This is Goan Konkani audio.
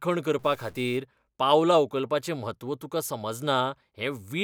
करपाखातीर पावलां उखलपाचें म्हत्व तुकां समजना हें वीट